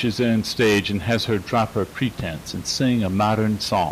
onstage and has her drop her pretense and sing a modern song.